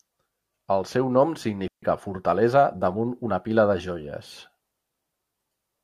El seu nom significa fortalesa damunt una pila de joies.